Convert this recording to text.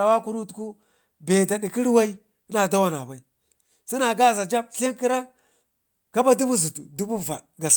wakunu tuku be dakki ruwai na dawa nabai gena gaza jab dlinkirin kapa dubu zudu dubu vad gaskam